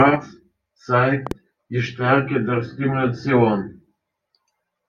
Graph zeigt die Stärke der Stimulation.